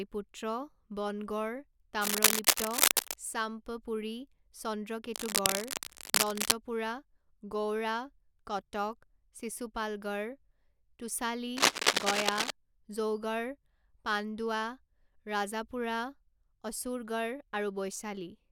পাটলিপুত্ৰ, বনগড়, তাম্ৰলিপ্ত, চাম্পপুৰী, চন্দ্ৰকেতুগড়, দন্তপুৰা, গৌড়া, কটক, শিসুপালগড়, তোসালি, গয়া, জৌগড়, পাণ্ডুৱা, ৰাজাপুৰা, অসুৰগড় আৰু বৈশালী।